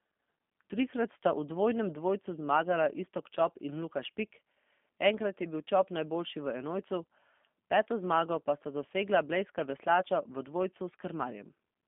Trikrat sta v dvojnem dvojcu zmagala Iztok Čop in Luka Špik, enkrat je bil Čop najboljši v enojcu, peto zmago pa sta dosegla blejska veslača v dvojcu s krmarjem.